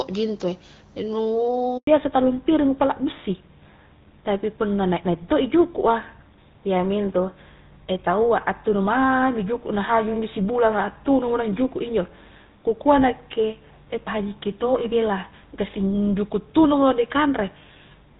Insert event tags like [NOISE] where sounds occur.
tokji intue, nu biasa tallung piring ku palakbussi, tapi punna naik-naik to i juku' a, iyamintu, [HESITATION] taua attunu mami juku' na haju injo si bulanga attunu mo naung juku' injo, ku kua nakke pahajikki to i bela, gassing juku' tunu mo naung ni kanre